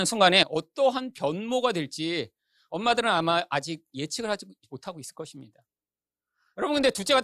순간에 어떠한 변모가 될지 엄마들은 아마 아직 예측을 하지 못하고 있을 것입니다. 여러분 근데 둘째가